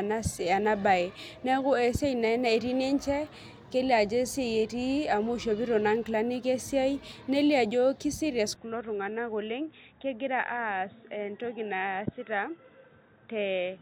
ena baye neku esiai naa enetii ninche kelio ajo esiai etii amu ishopito naa nkilanik esiai nelio ajo ki serious kulo tung'anak oleng kegira aas entoki naasita te